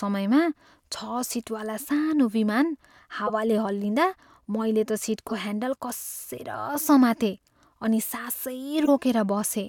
समयमा छ सिटवाला सानो विमान हावाले हल्लिँदा मैले त सिटको ह्यान्डल कस्सेर समातेँ अनि सासै रोकेर बसेँ।